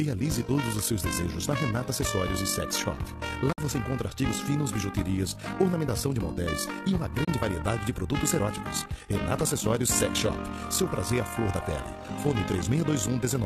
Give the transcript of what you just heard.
Realize todos os seus desejos na Renata Acessórios e Sex Shop. Lá você encontra artigos finos, bijuterias, ornamentação de motéis e uma grande variedade de produtos eróticos. Renata Acessórios Sex Shop. Seu prazer à é flor da pele. Fone 3621